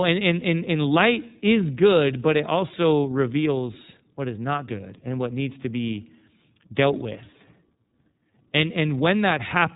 and, and, and, and light is good but it also reveals what is not good and what needs to be dealt with and and when that happens